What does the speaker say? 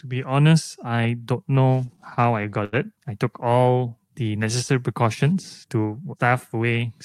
to be honest, I don't know how I got it. I took all the necessary precautions to staff away,